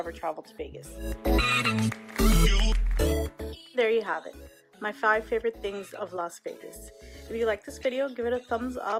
never traveled to Vegas. There you have it. My five favorite things of Las Vegas. If you like this video, give it a thumbs up